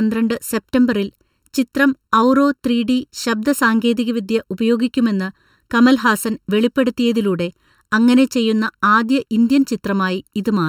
സെപ്റ്റംബറിൽ, ചിത്രം Auro three D ശബ്ദ സാങ്കേതികവിദ്യ ഉപയോഗിക്കുമെന്ന് കമൽ ഹാസൻ വെളിപ്പെടുത്തിയതിലൂടെ അങ്ങനെ ചെയ്യുന്ന ആദ്യ ഇന്ത്യൻ ചിത്രമായി ഇത് മാറി.